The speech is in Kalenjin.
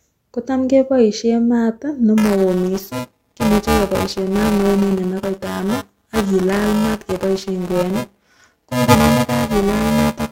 kotam keboishen maat nemowo mising, kimuche keboishen maat neu inoni nekoitama ak kilal maat keboishen kwenik, ko ng'unon yekakilal maat